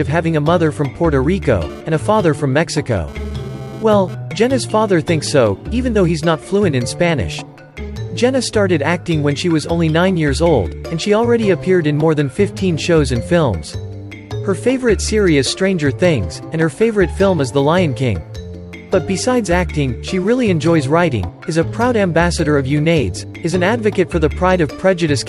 of having a mother from Puerto Rico, and a father from Mexico. Well, Jenna's father thinks so, even though he's not fluent in Spanish. Jenna started acting when she was only 9 years old, and she already appeared in more than 15 shows and films. Her favorite series is Stranger Things, and her favorite film is The Lion King. But besides acting, she really enjoys writing, is a proud ambassador of UNAIDS, is an advocate for the Pride of Prejudice